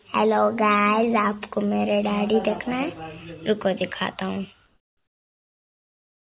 hello guys आपको मेरे daddy देखना है रुको दिखाता हूँ